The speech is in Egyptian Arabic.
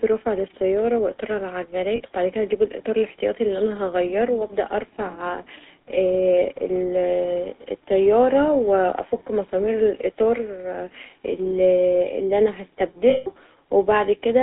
رافع للسياره و إطار للعجلات و بعد كدا اجيب الإطار الاحتياطي اللي أنا هغيره وبعد كدا أبدا ارفع السياره و أفك مسامير الإطار اللي أنا هستبدله و بعد كدا